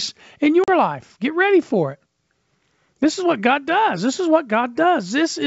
in your life. Get ready for it. This is what God does. This is what God does. This